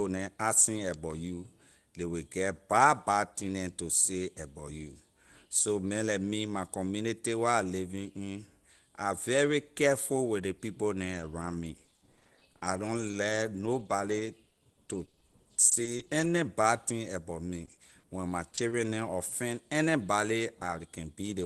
neh asking abor you ley wey get bad bad thing neh to say abor you so many like me my community where I living in I very careful with ley people neh around me I don’t leh nobody to say any bad thing about me when my children neh offend anybody I can be ley